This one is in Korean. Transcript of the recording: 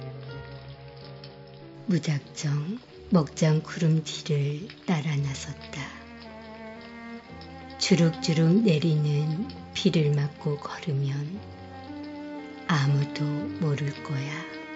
무작정 먹장 구름 뒤를 따라 나섰다. 주룩주룩 내리는 비를 맞고 걸으면 아무도 모를 거야.